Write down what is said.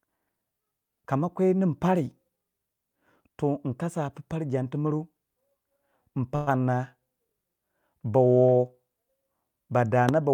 kama kwe nin pari toh min kasa pu pari jamti mur in pan na bawo ba dana